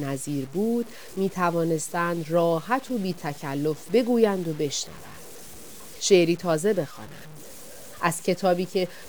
نظیر بود می توانستند راحت و بی تکلف بگویند و بشنوند. شعری تازه بخوانند. از کتابی که